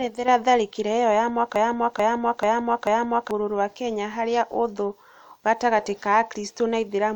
ĩrerethera tharĩkĩra ĩyo ya mwaka rũgũrrũ rwa kenya harĩa ũthũ gatagatĩ ka akristo na aĩthĩramũ